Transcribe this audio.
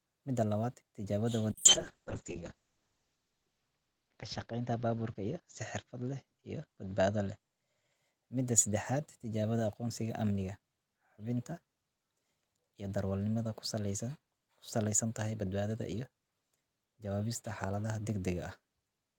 dhameeyo tababarka Spurs Driving School?" Waxaad ku jawaabi kartaa adoo si kooban uga hadlaya tijaabooyinka caadiga ah ee la sameeyo marka la dhammeeyo tababarka wadista, sida: Tijaabada Teoriga: Fahamka xeerarka wadooyinka iyo calaamadaha. Tijaabada Wadista Practiga: Ka shaqeynta baabuurka si xirfad leh iyo badbaado leh. Tijaabada Aqoonsiga Amniga: Hubinta in darawalnimadu ku saleysan tahay badbaado iyo ka jawaabista xaaladaha degdegga ah.